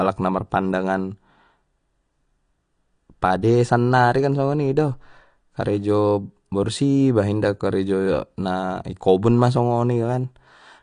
alak na marpandangan pade sannari sonido karejo borsih iba inda karejo na i kobun ma soni kan